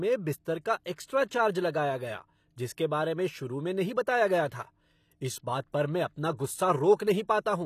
में बिस्तर का एक्स्ट्रा चार्ज लगाया गया जिसके बारे में शुरू में नहीं बताया गया था। इस बात पर मैं अपना गुस्सा रोक नहीं पाता